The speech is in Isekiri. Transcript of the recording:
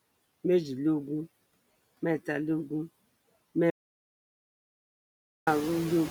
meji-le-ogun méèta-le-ogun maaru-le-ogun